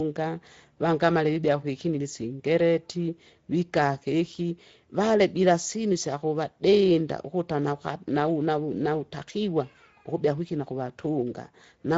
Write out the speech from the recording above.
Vangamala ivibea kwikinila isingeleti, vika keki, vale bila sinu isyakuvadinda ukuta nauka nau- nau- nautigwa, ukubea kwikina kuvatunga.